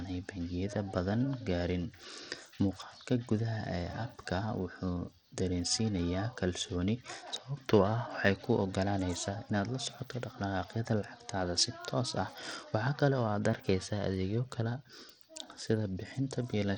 aanay bangiyada badani gaadhin. Muuqaalka gudaha ee app ka wuxuu dareensiinayaa kalsooni, sababtoo ah waxay kuu oggolaaneysaa inaad la socoto dhaqdhaqaaqyada lacagtaada si toos ah. Waxa kale oo aad arkeysaa adeegyo kale sida bixinta biilasha,